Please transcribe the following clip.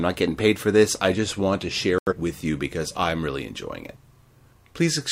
not getting paid for this. I just want to share it with you because I'm really enjoying it. Please